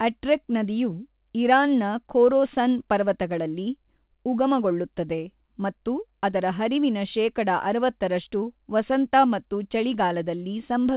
Atrek ನದಿಯು ಇರಾನ್ನ Khorasan ಪರ್ವತಗಳಲ್ಲಿ ಉಗಮಗೊಳ್ಳುತ್ತದೆ ಮತ್ತು ಅದರ ಹರಿವಿನ ಶೇಕಡ ಅರವತ್ತರಷ್ಟು ವಸಂತ ಮತ್ತು ಚಳಿಗಾಲದಲ್ಲಿ